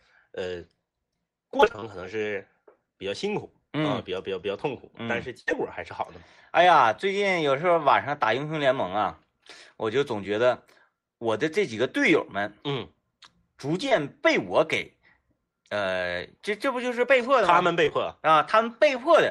呃，过程可能是比较辛苦啊，比较比较比较痛苦，但是结果还是好的。哎呀，最近有时候晚上打英雄联盟啊，我就总觉得我的这几个队友们，嗯，逐渐被我给，呃，这这不就是被迫的吗？他们被迫啊，他们被迫的